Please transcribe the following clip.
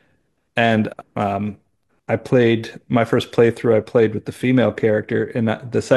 And um, I played my first playthrough, I played with the female character, and that- the second